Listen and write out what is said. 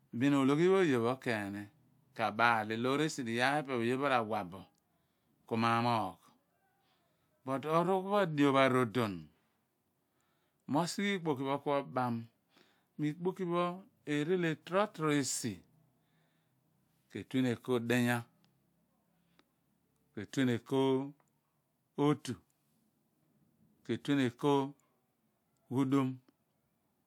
bin ologhi pho oye pho kabaal loor esi di iyaar pho ope pho oye pho a wa bo ma moogh but orugh pho adio pho aro don mo sighe ikpo ki pho kuo bam ikpoki pho ereele tro tro esi ketue ni eko diyaar betue ni eko ghudum